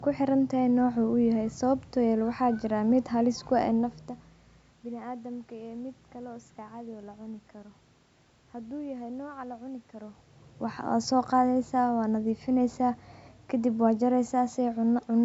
kuxiran tahaay noco uu yahaay sababto eh waxa jiraan miid haliis ku eeh nafta binaadamka iyo miidkale iska caadhi eh oo lacuni karoo, haduu yahaay noca lacuni karoo waxa sooqadheysa wanadhifineysa kadiib wajareeysa cunadha